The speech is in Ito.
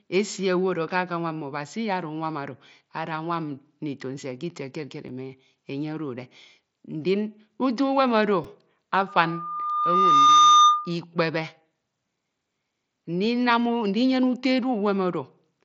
esi owu oro aka akanwam mmo, Abasi iyeda unwam oro ada anwam ndito nsie k'itie kied kied emi enye odude. Ndin uto uwem oro afan owu nbdikpebe, ndnyene uto edu uwem oro